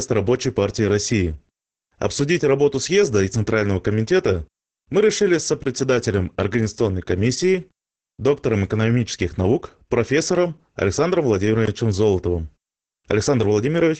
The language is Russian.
Рабочей партии России. Обсудить работу съезда и Центрального комитета мы решили с сопредседателем Организационной комиссии, доктором экономических наук, профессором Александром Владимировичем Золотовым. Александр Владимирович,